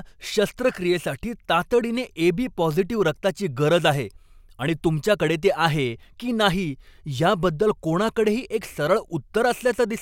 शस्त्रक्रियेसाठी तातडीने A B positive रक्ताची गरज आहे, आणि तुमच्याकडे ते आहे की नाही याबद्दल कोणाकडेही एक सरळ उत्तर असल्याचं